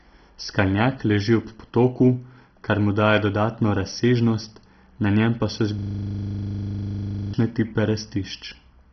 Skalnjak leži ob potoku, kar mu daje dodatno razsežnost, na njem pa so različne tipe rastišč.